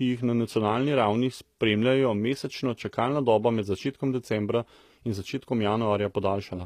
ki jih na nacionalni ravni spremljajo mesečno, čakalna doba med začetkom decembra in začetkom januarja podaljšala.